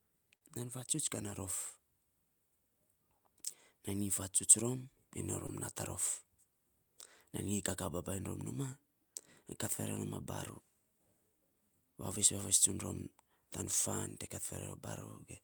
nainy fatsuts ka na rof, nainy nyi fatsuts rom nyi nom rom nat a rof, nainy nyi kakaa babainy rom numaa, nyi kat faarei rom a baruu, vavis, vavis tsun rom tana fan te kat faarei rom a baruu ge